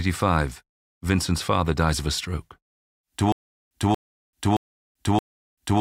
1885, Vincent's father dies of a stroke. Towards